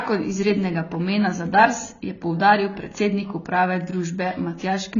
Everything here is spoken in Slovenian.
zakon izrednega pomena za Dars, je poudaril predsednik uprave družbe Matjaž